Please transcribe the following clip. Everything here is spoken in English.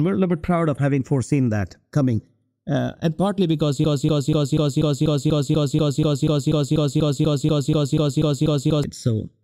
we're a little bit proud of having foreseen that coming, uh, and partly because you decades, so